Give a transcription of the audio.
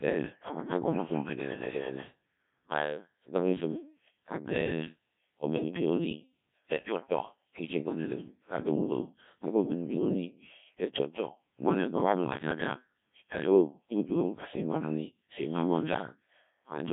abọni agọnọ dọnge dene dẹnẹdẹnẹ ma e̠gbany: izɨm age̠-e o̭mẹn udoro ni ẹtọtọ ga eje e̠gbany: izɨm ga dọng unom agẹ ọmen udọrọ ni ẹtọ tọ ma ọnẹgwa wẹ anung aja ada. arẹ odo asi ngọnọ ni sin-m-ma. mọ nda, wa yẹ adoro